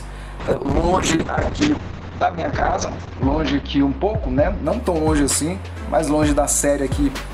eh, longe aqui da minha casa, longe aqui um pouco, né? Não tão longe assim, mas longe da série aqui